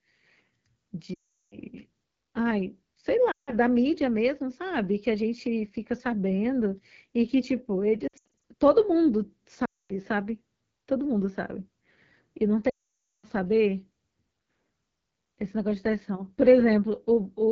de, ai, sei da mídia mesmo, sabe? Que a gente fica sabendo e que, tipo, eles, todo mundo sabe, sabe? Todo mundo sabe. E não tem saber esse negócio de traição. Por exemplo, o,